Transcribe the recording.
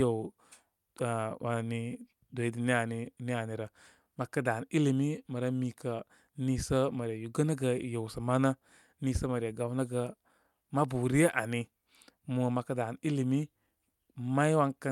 iyew pa wani dwide ni ani ni ani rə. Mə kə danə ilimi, mə ren mikə misə mə re yugə nəgə yewsə manə, nii sə mə re gaw nəgə mabu ryə ani. Mo məkə danə ilimi may wan